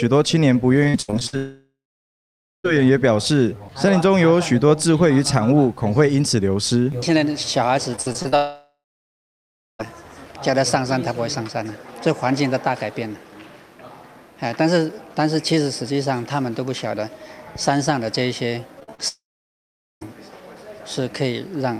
多青年不愿意从事。员也表示，森林中有许多智慧与产物，恐会因此流失。现在小孩子只知道叫他上山他不会上山了。这环境的大改变了。哎，但是但是其实实际上他们都不晓得，山上的这一些森是可以让